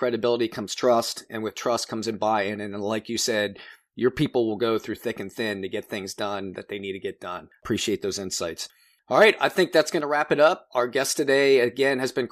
credibility comes trust, and with trust comes in buy in. And like you said, your people will go through thick and thin to get things done that they need to get done. Appreciate those insights. All right, I think that's going to wrap it up. Our guest today, again, has been